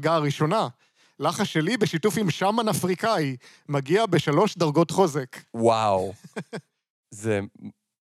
הראשונה. לחש שלי בשיתוף עם שמן אפריקאי, מגיע בשלוש דרגות חוזק. וואו. זה